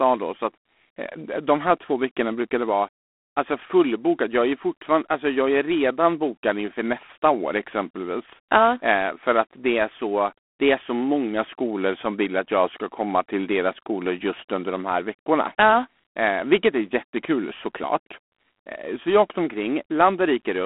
dag då. Så att Eh, de här två veckorna brukar det vara alltså fullbokad. Jag är fortfarande, alltså jag är redan bokad inför nästa år exempelvis. Ja. Eh, för att det är så det är så många skolor som vill att jag ska komma till deras skolor just under de här veckorna. Ja. Eh, vilket är jättekul såklart. Eh, så jag åkte omkring, land och rike